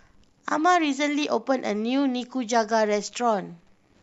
Ama recently opened a new Nikujaga restaurant